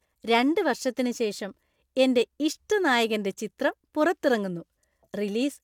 രണ്ട് വർഷത്തിന് ശേഷം എന്‍റെ ഇഷ്ടനായകന്‍റെ ചിത്രം പുറത്തിറങ്ങുന്നു, റിലീസ്